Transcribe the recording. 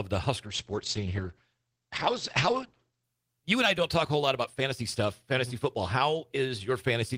of the Husker sports scene here. How's how you and I don't talk a whole lot about fantasy stuff, fantasy mm-hmm. football. How is your fantasy